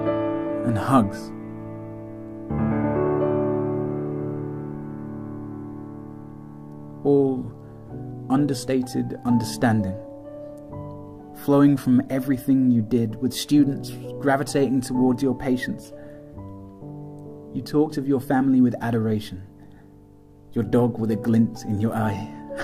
And hugs. all understated understanding flowing from everything you did, with students gravitating towards your patients. You talked of your family with adoration, your dog with a glint in your eye,